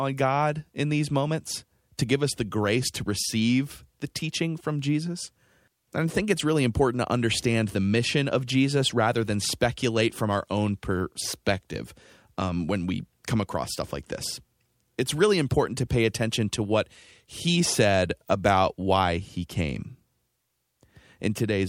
on God in these moments to give us the grace to receive the teaching from Jesus. And I think it's really important to understand the mission of Jesus rather than speculate from our own perspective um, when we come across stuff like this it's really important to pay attention to what he said about why he came. In today's